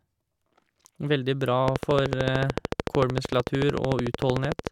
Veldig bra for core-muskulatur og utholdenhet.